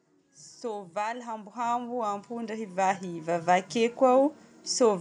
Soavaly hambohambo, ampondra ivaiva. Vake koa ao, soavaly